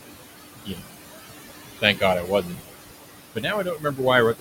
you know, thank God I wasn't. But now I don't remember why I wrote